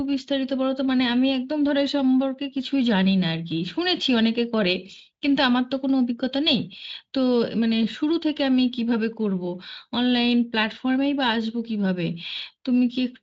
বিস্তারিত বলো তো মানে আমি একদম ধরে সম্পর্কে কিছুই জানি না আর কি শুনেছি অনেকে করে কিন্তু আমার তো কোনো অভিজ্ঞতা নেই তো মানে শুরু থেকে আমি কিভাবে করব অনলাইন প্ল্যাটফর্মেই বা আসবো কিভাবে তুমি কি একটু